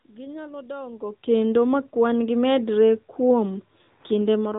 ginyalo dongo kendo ma kwan gi medre kuom kinde